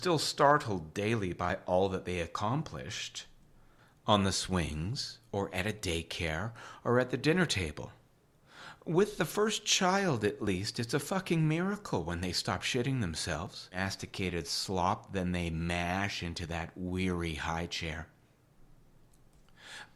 still startled daily by all that they accomplished on the swings, or at a daycare, or at the dinner table. With the first child, at least, it's a fucking miracle when they stop shitting themselves masticated slop than they mash into that weary high chair.